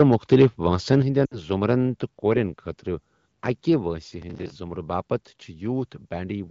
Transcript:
مختلف وٲنٛسن ہٕنٛدٮ۪ن ضٗمرن تہٕ کورٮ۪ن خٲطرٕ أکِہ وٲنٛسہِ ہٕنٛدِِ ضٖٗمرٕ باپت چھے٘ یوٗتھ بینڈی